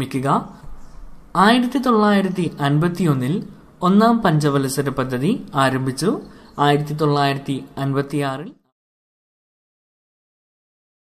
ഓർമ്മിക്കുക ആയിരത്തി തൊള്ളായിരത്തി ഒന്നിൽ ഒന്നാം പഞ്ചവത്സര പദ്ധതി ആരംഭിച്ചു ആയിരത്തി തൊള്ളായിരത്തി അൻപത്തിയാറിൽ അവസാനിച്ചു രണ്ടാം പഞ്ചവത്സര